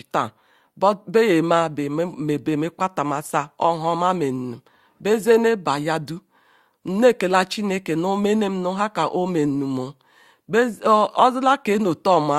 bea mea omekhatema si oba nha oma mrnm bezetre beyanda nnekda chnnke nu nenawe nukam bezemasica omuara